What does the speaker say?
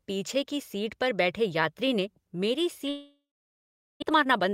पीछे की सीट पर बैठे यात्री ने मेरी सीट मारना बंद